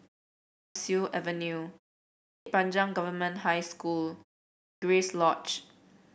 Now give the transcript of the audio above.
Siew Avenue Panjang Government High School Grace Lodge